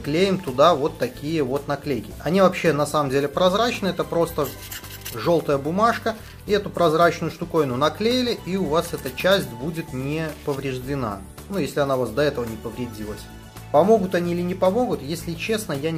клеим туда вот такие вот наклейки. Они вообще на самом деле прозрачные, это просто желтая бумажка, и эту прозрачную штуковину наклеили, и у вас эта часть будет не повреждена. Ну, если она у вас до этого не повредилась. Помогут они или не помогут, если честно, я не